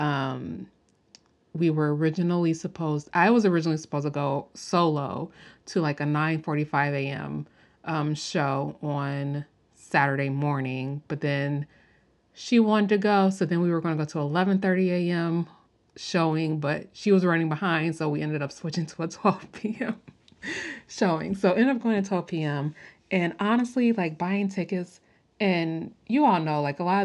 Um, we were originally supposed i was originally supposed to go solo to like a 9 45 a.m um, show on Saturday morning, but then she wanted to go, so then we were going to go to 11:30 a.m. showing, but she was running behind, so we ended up switching to a 12 p.m. showing. So ended up going to 12 p.m. And honestly, like buying tickets, and you all know, like a lot of